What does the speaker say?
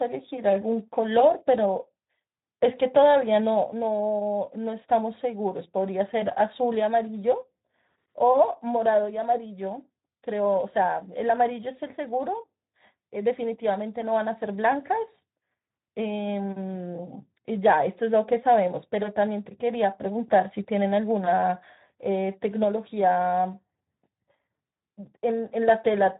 a elegir algún color, pero es que todavía no, no, no estamos seguros. Podría ser azul y amarillo o morado y amarillo. Creo, o sea, el amarillo es el seguro. eh, definitivamente no van a ser blancas. em, y ya, esto es lo que sabemos. Pero también te quería preguntar si tienen alguna eh, tecnología. en, en la tela